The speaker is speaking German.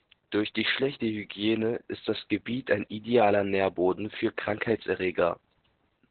Durch die schlechte Hygiene ist das Gebiet ein idealer Nährboden für Krankheitserreger.